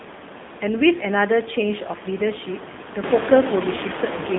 and with another change of leadership the focus will be shifted again